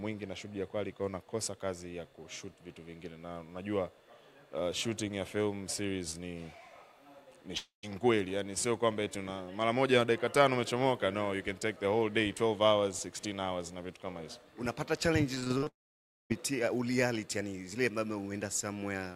mwingi na shughuli ya kwali, kwa nakosa kazi ya kushoot vitu vingine, na unajua uh, shooting ya film series ni ni shooting kweli, yani sio kwamba eti una mara moja na dakika tano umechomoka. No, you can take the whole day 12 hours 16 hours na vitu kama hizo. Unapata challenges zozote kupitia reality, yani zile labda umeenda somewhere